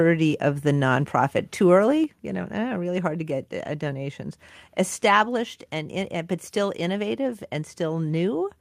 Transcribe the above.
maturity of the nonprofit. Too early, you know, eh, really hard to get uh, donations. Established and in, eh, but still innovative and still new